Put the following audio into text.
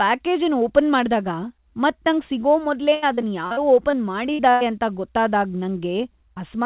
ಪ್ಯಾಕೇಜನ್ open ಮಾಡ್ದಾಗ ಮತ್ ನಂಗ್ ಸಿಗೋ ಮೊದ್ಲೇ ಅದನ್ ಯಾರೋ ಓಪನ್ ಮಾಡಿದ್ದಾರೆ ಅಂತ ಗೊತ್ತಾದಾಗ್ ನಂಗ್